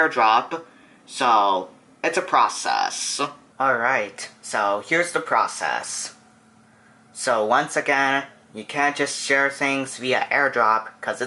airdrop, so it's a process. Alright, so here's the process. So once again, you can't just share things via airdrop because